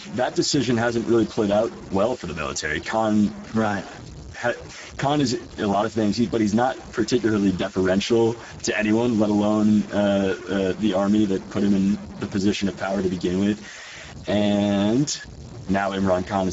that decision hasn't really played out well for the military. Khan right. Ha, Khan is a lot of things, but he's not particularly deferential to anyone, let alone uh, uh, the army that put him in the position of power to begin with. And now Imran Khan is